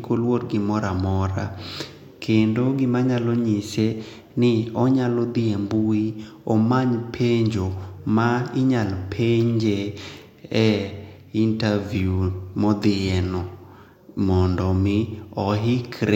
oluor gimoro amora. Kendo gima anyalo nyise ni onyalo dhie embui omany penjo ma inyal penje e interview modhie no mondo mi oikre